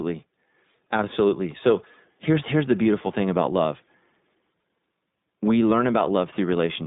Absolutely. So here's here's the beautiful thing about love we learn about love through relationships.